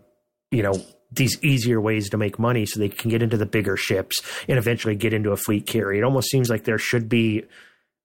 you know, these easier ways to make money so they can get into the bigger ships and eventually get into a fleet carrier? It almost seems like there should be,